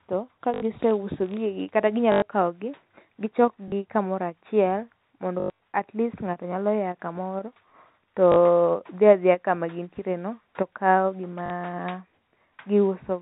kagiseuso gigegii kata ginyalo kaogi ,gichokgi kamoro achiel mondo atleast ng'ato nyalo yaa kamoro, too dhia dhia kuma gintierono too kao gimaa giusogo.